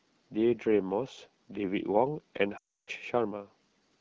Deirdre Moss David Wong and Haresh Sharma